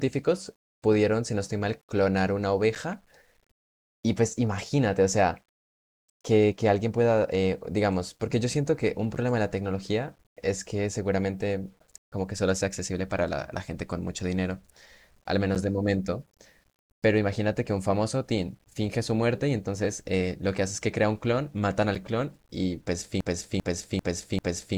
científicos pudieron, si no estoy mal, clonar una oveja. Y pues imagínate, o sea, que, que alguien pueda, eh, digamos, porque yo siento que un problema de la tecnología es que seguramente como que solo sea accesible para la, la gente con mucho dinero, al menos de momento. Pero imagínate que un famoso teen finge su muerte y entonces eh, lo que hace es que crea un clon, matan al clon y pues finge